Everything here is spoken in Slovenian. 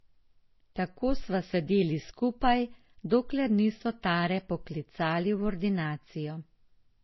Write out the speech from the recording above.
Tako sva sedeli skupaj, dokler niso Tare poklicali v ordinacijo.